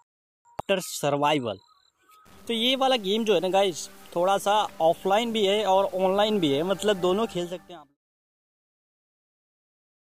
after survival तो ये वाला गेम जो है ना गाइस थोड़ा सा ऑफलाइन भी है और ऑनलाइन भी है मतलब दोनों खेल सकते हैं आप लोग ऑफलाइन से कहने का मतलब है ऑनलाइन तो